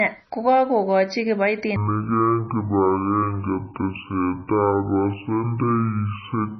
ko kakochi kiboitinik en kibagenge tesetab pasendeisiek